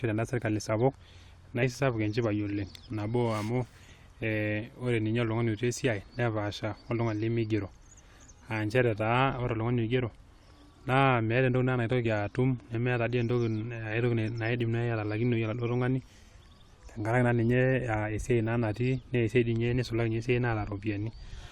tenda serkali sapuk naa ai sapuk enchipai oleng'. Nabo, amu ore ninye oltung'ani otii esiai nepaasha oltung'ani lemeigero, um nchere taa ore oltung'ani oigero naa meata ake entoki naitoki atum nemeata entoki naa eidim naajinatalakinoyu oltung'ani, tengarake ninye esiai natii naa esiai neisulaki dei ninye esiai naa ta iropiani.